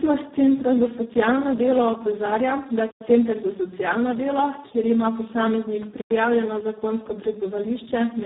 centrov za socialno delo opozarja, da center za socialno delo, kjer ima posameznik prijavljeno zakonsko prebivališče, ne ve,